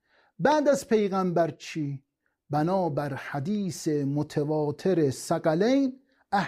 بعد از پیغمبر چی؟ بنابر حدیث متواتر سقلین